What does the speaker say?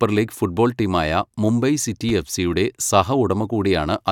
league football ടീമായ Mumbai city എഫ്സിയുടെ സഹ ഉടമ കൂടിയാണ്